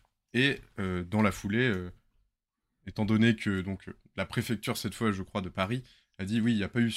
Et dans la foulée, étant donné que donc, la préfecture, cette fois, je crois, de Paris, a dit oui, il n'y a pas eu